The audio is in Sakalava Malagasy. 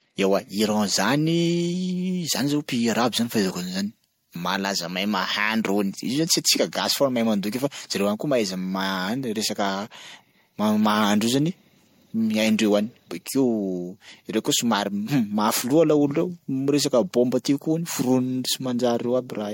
Eoa Iran zany zany zao pays arabo zany fahaizako an'zany. Malaza mahay mahandro hono. Io zany tsy antsika gasy foana mahay mandoky io fa zareo any koa mahay za- ma- any le resaka ma- mahandro io zany ny haindreo any. Bakeo reo koa somary um! mafy loha laolo reo am'resaka baomba ty koa noforonin'ny tsy manjary reo aby raha